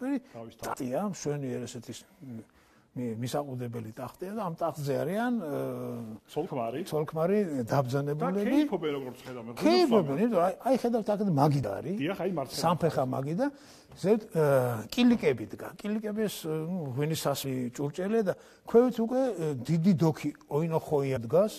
ტახტია მშვენიერესეთის მისაყუდებელი ტახტია და ამ ტახტზე არიან ცოლქმარი ცოლქმარი დაბზანებულები და კეიფობენ როგორც ხედავთ აი ხედავთ აქ მაგიდა არის დიახ აი მარცხენა სამფეხა მაგიდა ზედ კილიკები დგა კილიკების ღვინის სასმელი ჭურჭელი და ქვევით უკვე დიდი დოქი ოინოხოია უდგას